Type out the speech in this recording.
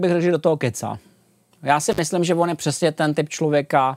bych řekl, do toho keca. Já si myslím, že on je přesně ten typ člověka,